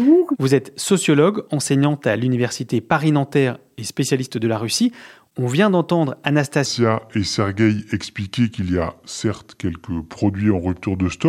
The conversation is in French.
Vous êtes sociologue, enseignante à l'université Paris-Nanterre et spécialiste de la Russie. On vient d'entendre Anastasia et Sergueï expliquer qu'il y a certes quelques produits en rupture de stock,